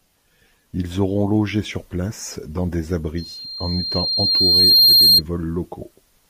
Ils auront logé sur place, dans des abris, en étant entourés de bénévoles locaux.